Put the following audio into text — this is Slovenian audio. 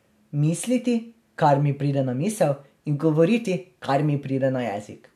Misliti, kar mi pride na misel, in govoriti, kar mi pride na jezik.